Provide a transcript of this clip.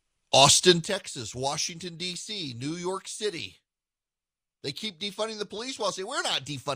Austin, Texas, Washington, D.C., New York City. They keep defunding the police while saying, we're not defunding